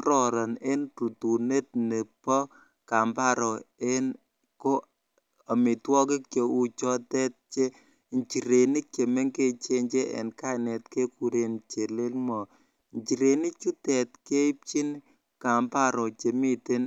kararan en rutunet nepo Kambaro en ko amitwogiik che u chotet, injirenik che mengechen che eng' kainet kekuren chelelmo. Injirenik chutet keipchin kambaro che miten